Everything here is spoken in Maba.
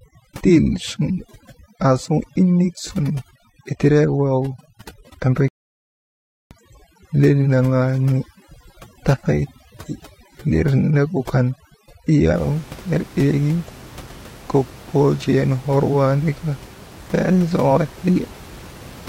tisun, aasuŋ ilik sun, itireyek waagu embek ti lel naŋaani, tafaytee ti, «Hesitation» kok wan hor tandi ka